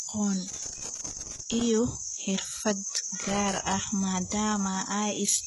aqoon iyo xerfadeh gaarvah madama Aya